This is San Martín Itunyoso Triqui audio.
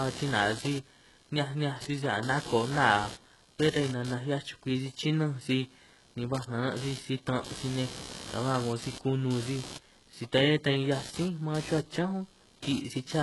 china sij ni'hiaj ni'hiaj sij sisi ka' nako nna, bé ta ni nanaj 'hiaj chukwi sij chinanj sij ni baj naran' sij sitan' sij nej ta ba 'ngo si kunun sij, si ta bé ta 'hiaj sí man chuhua chiñán únj ri sij cha